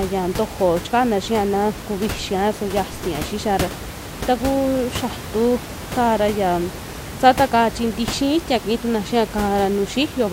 ya tojo chikana xia na kuvixia su xiasi'a xixia ra, takuu xiatu'ka ra saata ka chi tiixi itia kii tuna xia'ka ra nuu xiiyo'va